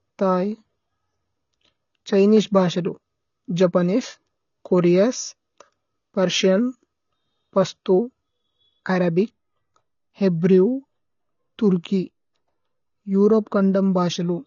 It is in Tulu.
Thai, Chinese. ഭാശലു Japanese, Korean, Persian. Pashto, Arabic, Hebrew, Turkish, Europe. കന്ദമ് ഭാശലു